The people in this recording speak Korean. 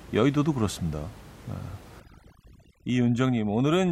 여의도도 그렇습니다. 네. 이윤정님, 오늘은